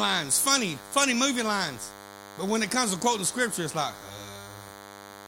lines, funny, funny movie lines. But when it comes to quoting scripture, it's like, uh.